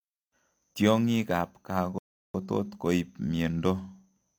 Tiong'ik ab kaa kotot koib miondoo